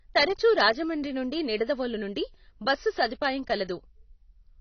తరచు రాజమండ్రి నుండి నిడదవోలు నుండి బస్సు సదుపాయం కలదు.